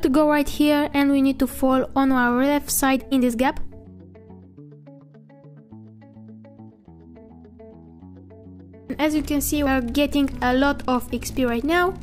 to go right here and we need to fall on our left side in this gap As you can see, we are getting a lot of XP right now,